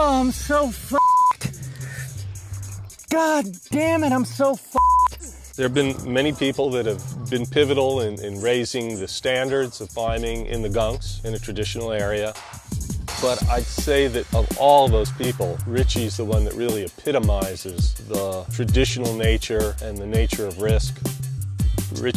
Oh, I'm so f***ed. God damn it, I'm so f***ed. There have been many people that have been pivotal in, in raising the standards of climbing in the gunks in a traditional area but I'd say that of all those people, Richie's the one that really epitomizes the traditional nature and the nature of risk.